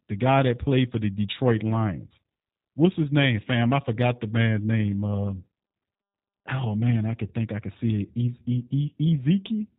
The guy that played for the Detroit Lions. What's his name, fam? I forgot the man's name. Uh, oh man, I could think I could see it. Ezekiel,